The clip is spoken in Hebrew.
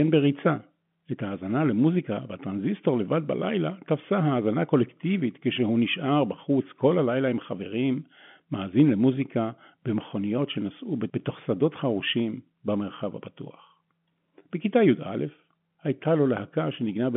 בריצה, את ההאזנה למוזיקה בטרנזיסטור לבד בלילה תפסה האזנה קולקטיבית כשהוא נשאר בחוץ כל הלילה עם חברים, מאזין למוזיקה במכוניות שנסעו בתוך שדות חרושים במרחב הפתוח. בכיתה י"א הייתה לו להקה שנגנה